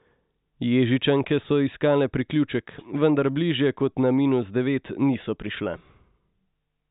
Ježičanke so iskale priključek, vendar bližje kot na minus devet niso prišle.